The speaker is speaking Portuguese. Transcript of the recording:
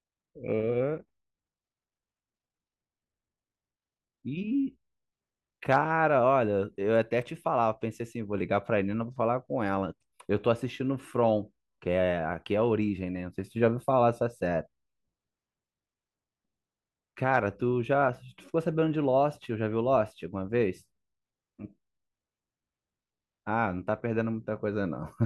Ah, E, cara, olha, eu até te falava, pensei assim, vou ligar pra Nina, vou falar com ela. Eu tô assistindo From, que é aqui é a origem, né? Não sei se tu já ouviu falar dessa série. Cara, tu já tu ficou sabendo de Lost? Eu já viu Lost alguma vez? Ah, não tá perdendo muita coisa, não.